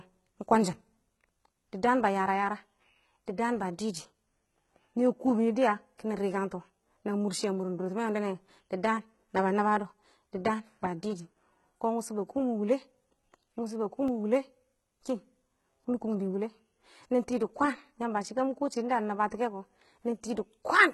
ɪng kwanshɪn dɪ daan ba yara yara, dɪ daan ba dɪdɪ, nɛ kubini dɪya kɪnɪ rɪkangtɔ yɛ mʊr shɪ a mʊrɪn dʊrtɪmɛ wɪ nɪ nɛ wɛ dɪ daan naba nabba dɔ, dɪ daan ba dɪdɪ kɔn wʊshɔ ba kʊng mɪn wulə kɪ ,nɪ kʊng dɪ wulə nɪ tɪ dɪ kwaan Yamba shɪ ka mɪ kɔ shɪdɔn da wɪ da dɪ nabba tɔ kɛ kɔ nɪ tɪ kwaan,